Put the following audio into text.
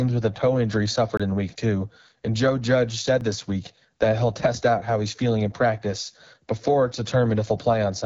with a toe injury suffered in week two, and Joe Judge said this week that he'll test out how he's feeling in practice before it's determined if he'll play on